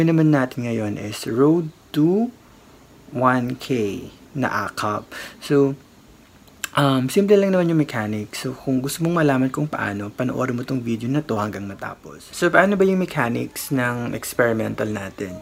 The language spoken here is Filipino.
naman natin ngayon is Road to 1K na akap. So, um, simple lang naman yung mechanics. So, kung gusto mong malaman kung paano, panoorin mo tong video na to hanggang matapos. So, paano ba yung mechanics ng experimental natin?